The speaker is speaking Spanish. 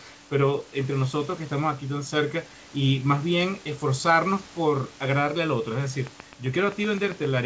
pero entre nosotros que estamos aquí tan cerca y más bien esforzarnos por agradarle al otro. Es decir, yo quiero a ti venderte la arepa